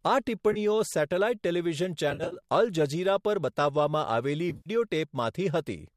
આ ટિપ્પણીઓ satellite television channel Al Jazeera પર બતાવવામાં આવેલી વિડિયો ટેપમાંથી હતી.